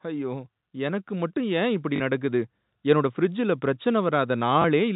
ஐயோ! எனக்கு மட்டும் ஏன் இப்படி நடக்குது? என்னோட ஃபிரிட்ஜ்ல பிரச்சனை வராத நாளே